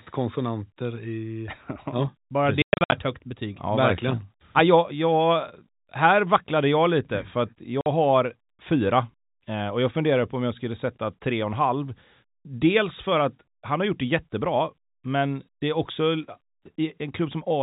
konsonanter i... Ja, bara precis. det är värt högt betyg. Ja, verkligen. verkligen. Ja, jag, jag, här vacklade jag lite mm. för att jag har fyra. Eh, och jag funderar på om jag skulle sätta 3,5. Dels för att han har gjort det jättebra, men det är också i en klubb som AIK